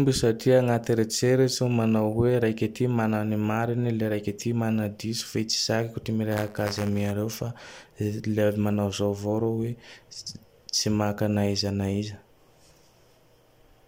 satria anaty eritseritso manao hoe: "Raiky ty mana ny marine, le raike ty mana diso fe tsy sahiko ty mirehake azy amy areo." Fa le manao zao vao raho hoe: " Tsy maka iza na iza."